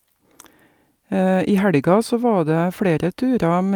I helga så var det flere turer